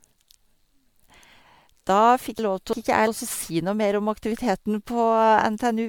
Da fikk ikke jeg lov til å så si noe mer om aktiviteten på NTNU